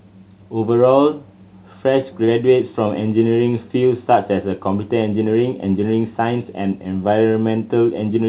overall fresh graduates from engineering fields such as a computer engineering engineering science and environmental engineering